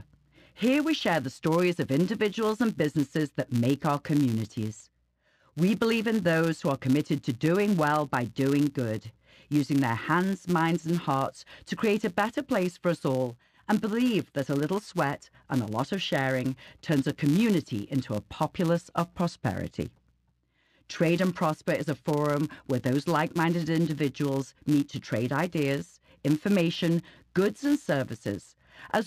Here we share the stories of individuals and businesses that make our communities. We believe in those who are committed to doing well by doing good, using their hands, minds, and hearts to create a better place for us all, and believe that a little sweat and a lot of sharing turns a community into a populace of prosperity. Trade and Prosper is a forum where those like minded individuals meet to trade ideas, information, goods, and services, as